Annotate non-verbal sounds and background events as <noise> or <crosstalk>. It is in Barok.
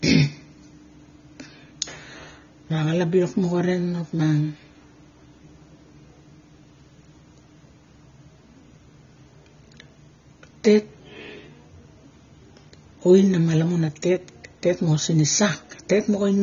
raxalap silok moxaren opiang <unintelligible> oin na malamun a tet mo sinisap tet moxa